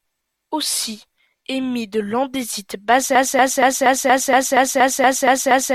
aussi émis de l'andésite basaltique